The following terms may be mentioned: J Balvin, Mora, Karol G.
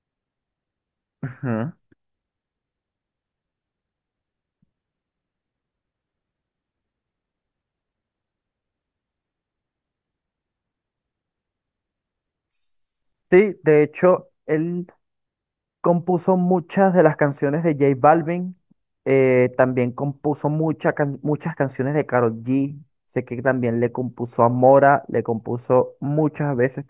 ujú. Sí, de hecho, él compuso muchas de las canciones de J Balvin. eh, también compuso mucha can- muchas canciones de Karol G. Sé que también le compuso a Mora, le compuso muchas veces